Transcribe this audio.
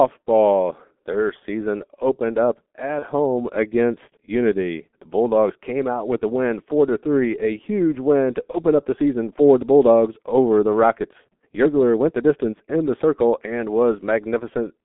softball, their season opened up at home against Unity. The Bulldogs came out with the win 4 to 3, a huge win to open up the season for the Bulldogs over the Rockets. Yergler went the distance in the circle and was magnificent,